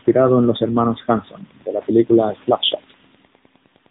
inspirado en los Hermanos Hanson, de la película Slap Shot.